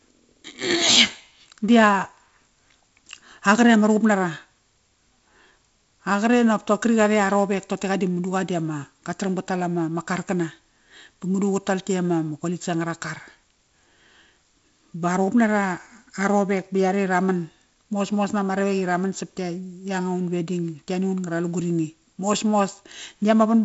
dia qre ama ruqup nara. A qre nak torqri qrare a rowek toqote qa di madu qa di qa taramgal tal ama kar kana. Ba madu qa tal ietk ama kolis angara kar. Ba ruqup nara a arowek ba yare i raman, mosmos nama ravek i raman sap ianga un wedding, yani un ngara lugurini. Mosmos, nitk ama vanbon